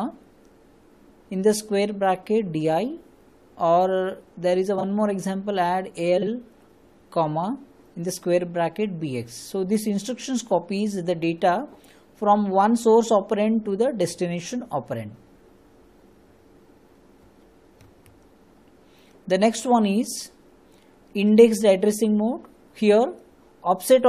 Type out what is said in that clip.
in the square bracket DI or there is a one more example add AL comma in the square bracket BX. So this instructions copies the data from one source operand to the destination operand. The next one is indexed addressing mode. Here offset